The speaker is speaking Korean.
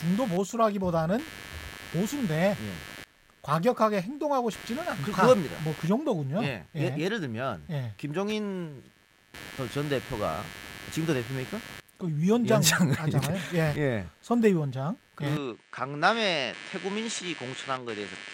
중도 보수라기보다는 보수인데 예. 과격하게 행동하고 싶지는 않다. 그, 그겁니다. 뭐 그 정도군요. 예. 예. 예. 를 들면 예. 김종인 더전 대표가 지금도 대표입니까? 그 위원장 하잖아요. 예. 예. 선대위원장. 그 예. 강남에 태구민 씨 공천한 거에 대해서